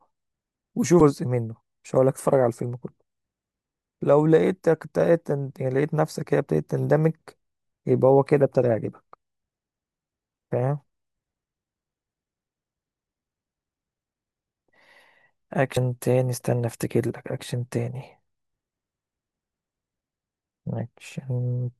وشوف جزء منه مش هقولك اتفرج على الفيلم كله لو لقيتك ابتديت تن- يعني لقيت نفسك هي ابتديت تندمج يبقى هو كده ابتدى يعجبك فاهم أكشن تاني استنى افتكر لك أكشن تاني أكشن